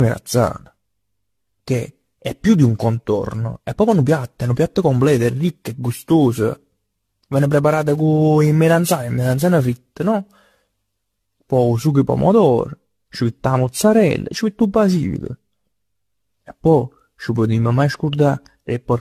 melanzan che è più di un contorno, è proprio nu piatto, nu piatt completo. È ricco, è gustoso, ven preparato cu 'e melanzan, 'e melanzan fritt no? Poi 'o sug 'e pomodor, c' miett 'a muzzarell, c' miett 'o basilic. E poj c' putimm maje scurdà d' 'e